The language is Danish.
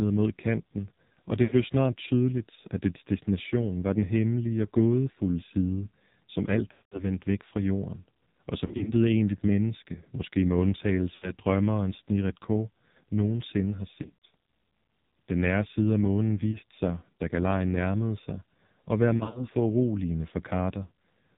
mod kanten, og det blev snart tydeligt, at dets destination var den hemmelige og gådefulde side, som altid vendt væk fra jorden, og som intet egentligt menneske, måske med undtagelse drømmeren Sniret K., nogensinde har set. Den nære side af månen viste sig, da galejen nærmede sig, at være meget foruroligende for Carter,